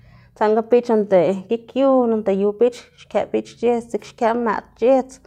saꞌnda biꞌch noꞌnda gik yu noꞌnda yu biꞌch, xkëꞌ biꞌh c̲h̲edz x̱iꞌk xkëꞌ mëꞌd c̲h̲edz